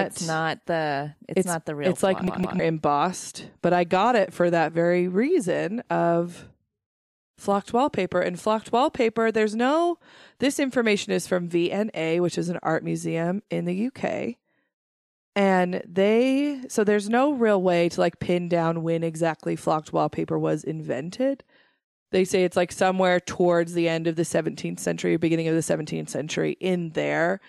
It's not the it's, it's not the real It's flock. like embossed, but I got it for that very reason of flocked wallpaper. And flocked wallpaper, there's no, this information is from V&A, which is an art museum in the UK. And they, so there's no real way to like pin down when exactly flocked wallpaper was invented. They say it's like somewhere towards the end of the 17th century, beginning of the 17th century in there,